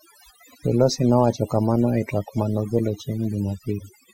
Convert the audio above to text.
Pelosi nowacho kamano e twak ma nogolo chieng' Jumapil.